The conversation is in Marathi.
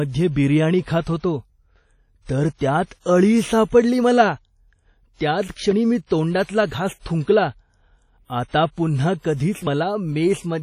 बिर्याणी खात होतो, तर त्यात अळी सापडली मला, त्याच क्षणी मी तोंडातला घास थुंकला. आता पुन्हा कधीच मला मेसमध्ये